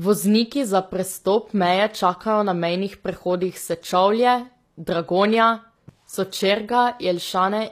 Vozniki za prestop meje čakajo na mejnih prehodih Sečovlje, Dragonja, Sočerga, Jelšane